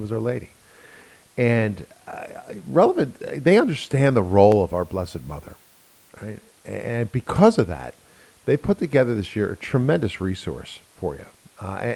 was Our Lady. And uh, relevant, they understand the role of our Blessed Mother. Right? And because of that, they put together this year a tremendous resource for you. Uh,